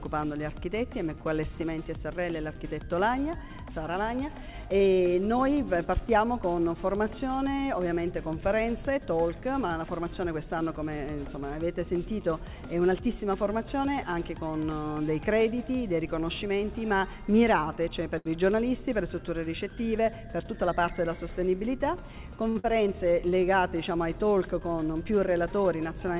occupando gli architetti, MQ Allestimenti SRL e l'architetto Lagna, Sara Lagna, e noi partiamo con formazione, ovviamente conferenze, talk, ma la formazione quest'anno come insomma, avete sentito è un'altissima formazione anche con uh, dei crediti, dei riconoscimenti, ma mirate, cioè per i giornalisti, per le strutture ricettive, per tutta la parte della sostenibilità, conferenze legate collegati diciamo, ai talk con più relatori nazionali